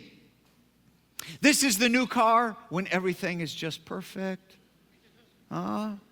This is the new car when everything is just perfect. Huh?